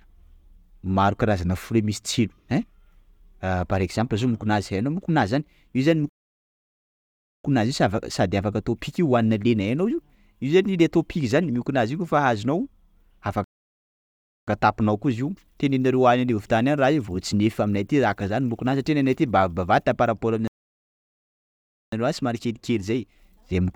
maro karazana fruit misy tsilo ein, par exemple zo mokonazy, ah hainao mokonazy zany, io zany mokonazy sady afaka atao pika io sady hoanina lena hainao io, io zany le atao pika zany, mokonazy io zany koafa azonao afaka atapinao koa izy io, teneninareo any anivo tany any raha io voatsinefy, aminay aty zaka zany mokonazy satria aminay aty somary bevabavata par rapport aminareo any somary kelikely zay, de